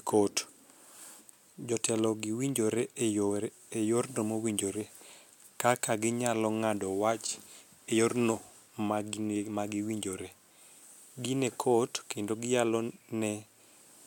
court, jotelo gi winjore e yorno mowinjore kaka ginyalo ng'ado wach e yorno ma gi winjore ,gin e court kendo giyalo ne